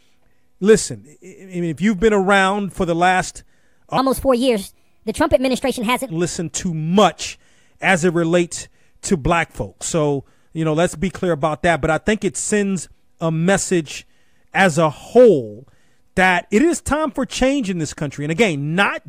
listen, if you've been around for the last almost 4 years, the Trump administration hasn't listened to much as it relates to black folks. So, you know, let's be clear about that, but I think it sends a message as a whole that it is time for change in this country. And again, not